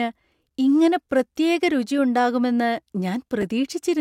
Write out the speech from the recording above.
ഇങ്ങനെ പ്രത്യേക രുചി ഉണ്ടാകുമെന്ന് ഞാൻ പ്രതീക്ഷിച്ചിരുന്നില്ല!